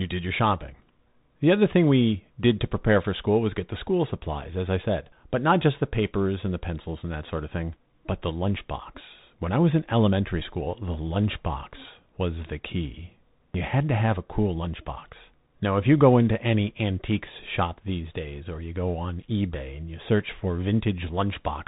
you did your shopping. The other thing we did to prepare for school was get the school supplies, as I said, but not just the papers and the pencils and that sort of thing, but the lunchbox. When I was in elementary school, the lunchbox was the key. You had to have a cool lunchbox. Now, if you go into any antiques shop these days, or you go on eBay and you search for vintage lunchboxes,